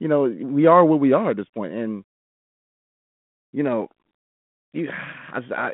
you know, we are where we are at this point, and you know, you, I I,